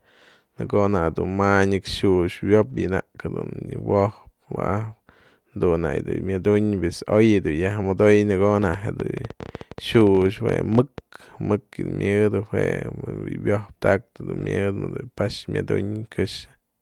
ko'o nak dun ma nëx xiux wiopë yë nak dun wo'ojpë wa'apë jadun nak dun myadunë pues oy dun yiaj mëdoy në ko'o nak jedun xiux mëk, mëk yë myëdë jue mëdë wiojtaktë dun myëdë mëdë pax myadunyë këxë.